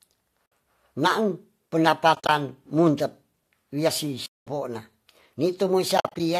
naan pendpatan muntet wia si sopo na nitu moi sapi